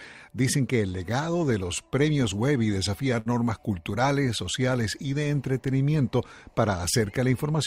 dicen que el legado de los premios Webby desafía normas culturales, sociales y de entretenimiento para hacer que la información